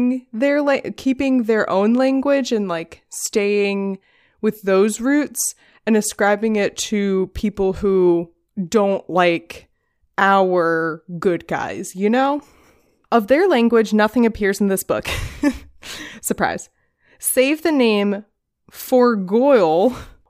their la- keeping their own language and like staying with those roots and ascribing it to people who don't like our good guys, you know? Of their language, nothing appears in this book. Surprise. Save the name Forgoil,